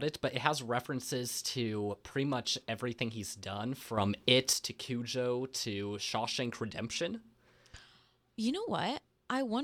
it, but it has references to pretty much everything he's done from it to Cujo to Shawshank Redemption. You know what? I wonder